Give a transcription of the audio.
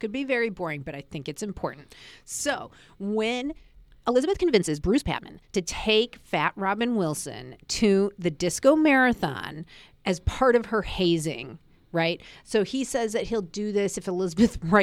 could be very boring, but I think it's important. So, when Elizabeth convinces Bruce Patman to take Fat Robin Wilson to the disco marathon as part of her hazing right? So he says that he'll do this if Elizabeth writes